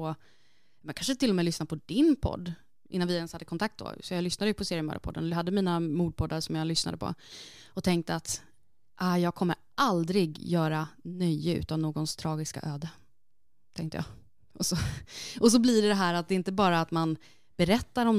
man kanske till och med lyssnade på din podd innan vi ens hade kontakt då. Så jag lyssnade ju på seriemördarpodden, eller hade mina mordpoddar som jag lyssnade på och tänkte att ah, jag kommer aldrig göra nöje utav någons tragiska öde. Tänkte jag. Och så, och så blir det det här att det inte bara att man berättar om